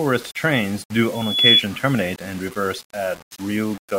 tourist trains do on occasion terminate and reverse at Rhiw